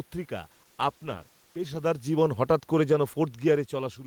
পত্রিকা, আপনার, পেশাদার জীবন, হঠাত্ করে যেন ফোর্থ গিয়ারে চলা শুরু